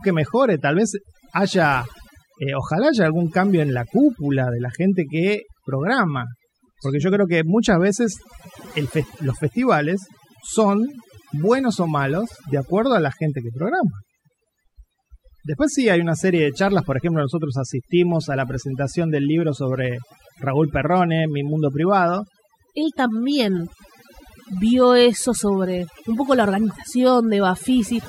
que mejore, tal vez haya, eh, ojalá haya algún cambio en la cúpula de la gente que programa, porque yo creo que muchas veces los festivales son buenos o malos de acuerdo a la gente que programa. Después sí, hay una serie de charlas, por ejemplo, nosotros asistimos a la presentación del libro sobre Raúl Perrone, Mi Mundo Privado. Él también vio eso sobre un poco la organización de Bafisi,